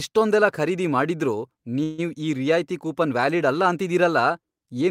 ಇಷ್ಟೊಂದೆಲ್ಲ ಖರೀದಿ ಮಾಡಿದ್ರೂ ನೀವ್ ಈ ರಿಯಾಯ್ತಿ ಕೂಪನ್ ವ್ಯಾಲಿಡ್ ಅಲ್ಲ ಅಂತಿದೀರಲ! ಏನ್